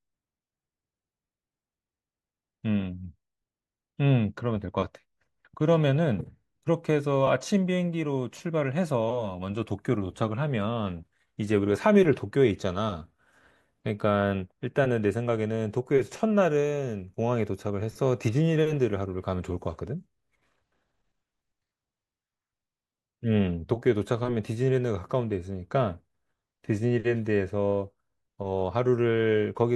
음, 음, 그러면 될 것 같아. 그러면은, 그렇게 해서 아침 비행기로 출발을 해서 먼저 도쿄를 도착을 하면, 이제 우리가 3일을 도쿄에 있잖아. 그러니까 일단은 내 생각에는 도쿄에서 첫날은 공항에 도착을 해서 디즈니랜드를 하루를 가면 좋을 것 같거든. 음, 도쿄에 도착하면 디즈니랜드가 가까운 데 있으니까 디즈니랜드에서 어, 하루를 거기서